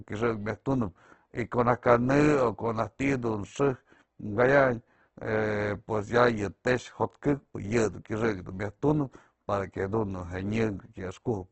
kyëxëk myaj tunëp y ko'o najk ka'anë o ko'o najk ti'i du xë'ëk ka'ayanë pues ya yë tex jo'ot këkpë yë dun kyëxën dun myajtunëp para que jadun je nyë kya axkujëp.